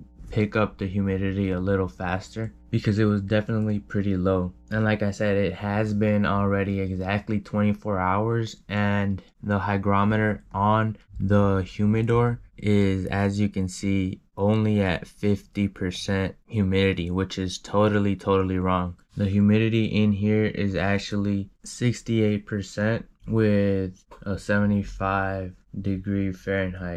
pick up the humidity a little faster because it was definitely pretty low. And like I said, it has been already exactly 24 hours and the hygrometer on the humidor is as you can see only at 50% humidity, which is totally, totally wrong. The humidity in here is actually 68% with a 75 degree Fahrenheit.